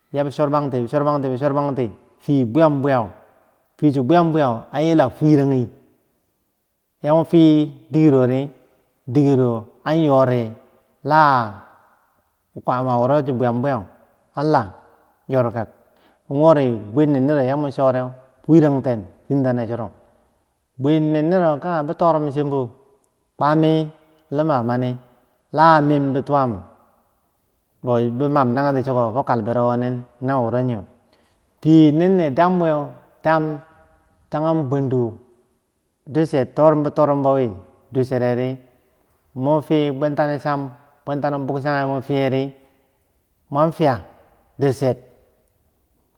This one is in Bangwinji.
yabi chormanti bichormanti, bichormanti, bichormanti fiye woro bwaga meu, fiyecho, bwiyan bwiyau, yila an furanghi dingero an yori, la faye wo, ro buyam buya an la, yorka wori bwennenera wo ya mu choreu, furankten findanye chiro, buwen nen- nero, kanye bitorum chiyembau, kwami luma mani, la mim, bitinembau bi mam nangendoti chiko kalbero wonen, fiye wo, nennee, damwi tangum buwendo we doche ko, torum bi- torum bau wi doche, mun fiya docher